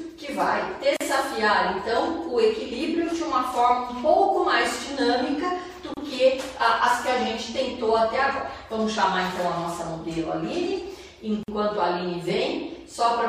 que vai desafiar, então, o equilíbrio de uma forma um pouco mais dinâmica que as que a gente tentou até agora. Vamos chamar então a nossa modelo Aline, enquanto a Aline vem, só para